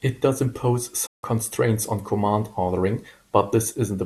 It does impose some constraints on command ordering, but this isn't a